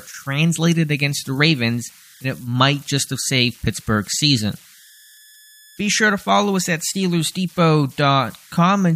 translated against the Ravens and it might just have saved Pittsburgh's season. Be sure to follow us at SteelersDepot.com and